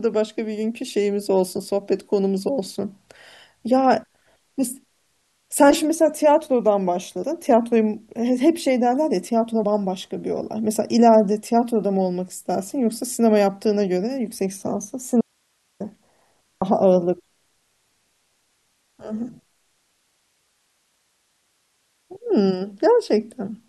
da başka bir günkü şeyimiz olsun, sohbet konumuz olsun. Ya mes- sen şimdi mesela tiyatrodan başladın. Tiyatroyu he- hep şey derler ya tiyatro bambaşka bir olay. Mesela ileride tiyatroda mı olmak istersin yoksa sinema yaptığına göre yüksek lisansı sinema Daha ağırlık. Hı hı. Hmm, gerçekten.